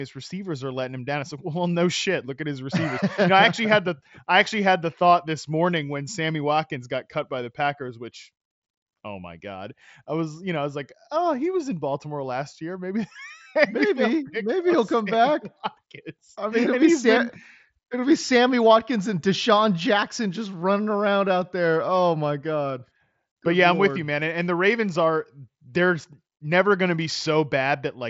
His receivers are letting him down. It's like, well, no shit. Look at his receivers. you know, I actually had the I actually had the thought this morning when Sammy Watkins got cut by the Packers, which oh my god. I was, you know, I was like, oh, he was in Baltimore last year. Maybe maybe maybe he'll come back. Watkins. I mean, it'll be Sam- been, It'll be Sammy Watkins and DeSean Jackson just running around out there. Oh my god. Good but yeah, Lord. I'm with you, man. And, the Ravens are they are never going to be so bad that like